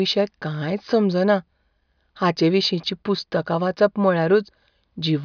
विशय कांयच समजना, हाचेविशींचीं पुस्तकां वाचप म्हळ्यारूच